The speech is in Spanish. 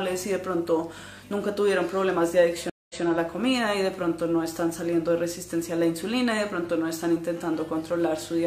y de pronto nunca tuvieron problemas de adicción a la comida y de pronto no están saliendo de resistencia a la insulina y de pronto no están intentando controlar su